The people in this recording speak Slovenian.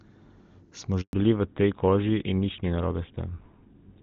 Smo že bili v tej koži in nič ni narobe s tem.